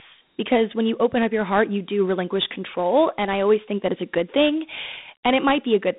because when you open up your heart, you do relinquish control. And I always think that it's a good thing. And it might be a good